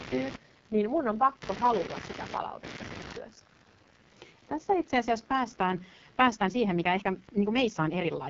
niin mun on pakko haluta sitä palautetta siitä työstä. Tässä itse asiassa päästään, päästään siihen, mikä ehkä niin meissä on erilaista